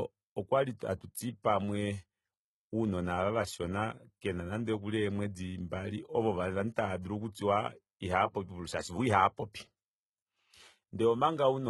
okwali hatuti pamwe ounona aavo vashona kena nande eemwedi dili mbali ovo ovo ovanhu taa dulu okutiwa ihaapopi oipupulu shaashi voo ihavapopi ndee omanga una